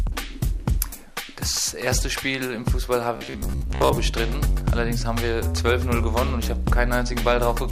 Das erste Spiel im Fußball habe ich im Tor bestritten. Allerdings haben wir 12-0 gewonnen und ich habe keinen einzigen Ball drauf